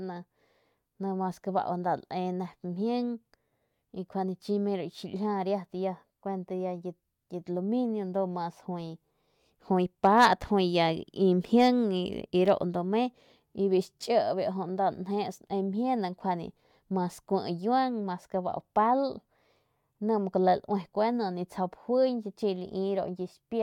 ni mas kabau nda lae nep mjing y kjuande chi me ru lami ya pur aluminio y mas juay pal y biu xhi ni kjuande mas kui kiuang mas kabau pal y lai ru kit xipia